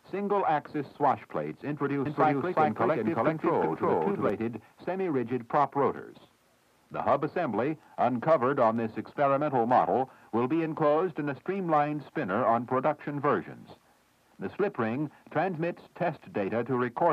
Single-axis swash plates introduce cyclic and collective control to the two-bladed, semi-rigid prop rotors. The hub assembly, uncovered on this experimental model, will be enclosed in a streamlined spinner on production versions. The slip ring transmits test data to recording